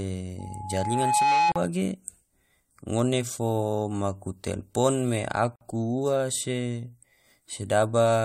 jaringan sema ua ge ngona fo maku telpon me aku ua se, sedaba